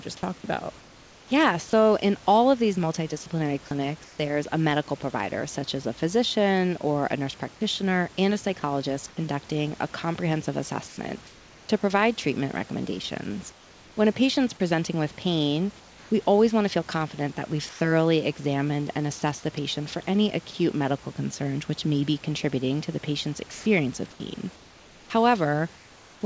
just talked about. Yeah. So, in all of these multidisciplinary clinics, there's a medical provider, such as a physician or a nurse practitioner, and a psychologist conducting a comprehensive assessment to provide treatment recommendations. When a patient's presenting with pain, we always want to feel confident that we've thoroughly examined and assessed the patient for any acute medical concerns which may be contributing to the patient's experience of pain. However,